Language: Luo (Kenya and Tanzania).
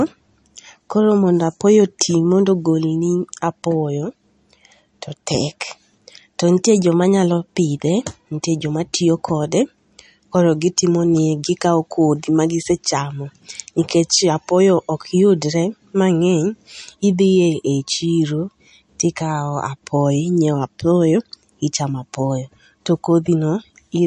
koro mondo apoyo otii mondo ogolni apoyo to tek. To nitie joma nyao pidhe to nitie joma tiyo kode. Koro gitimo ni, gikawo kodhi magise chamo nikech apoyo ok yudre mang'eny, idhi e chiro to ikawo apoyo ing'iewo apoyo ichamo apoyo to kodhino